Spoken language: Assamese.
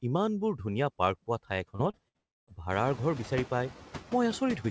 ইমানবোৰ ধুনীয়া পাৰ্ক পোৱা ঠাই এখনত ভাড়াৰ ঘৰ বিচাৰি পাই মই আচৰিত